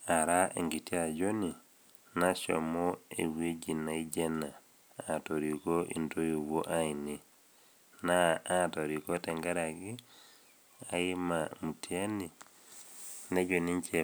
ara enkiti ayiouni, nashomo ewueji naijo ena, natooriko tenkarake aima mutiaani enjoy ninche